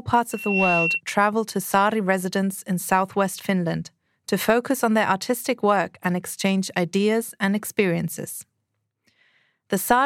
parts of the world travel to Saari residence in southwest Finland to focus on their artistic work and exchange ideas and experiences. The Saari